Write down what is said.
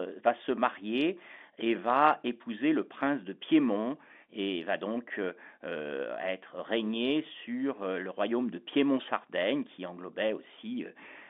va, se marier et va épouser le prince de Piémont et va donc euh, être régnée sur le royaume de Piémont-Sardaigne qui englobait aussi